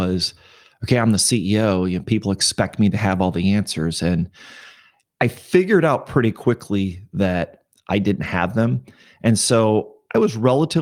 was, okay, I'm the CEO. You know, people expect me to have all the answers, and I figured out pretty quickly that I didn't have them, and so I was relatively